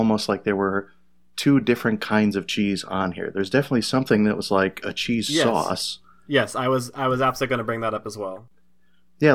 almost like there were two different kinds of cheese on here. There's definitely something that was like a cheese yes. sauce. Yes, I was I was absolutely going to bring that up as well. Yeah,